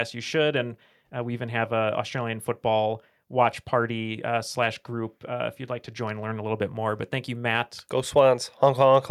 you should. And we even have a Australian football watch party slash group if you'd like to join, learn a little bit more. But thank you, Matt. Go Swans. Honk, honk,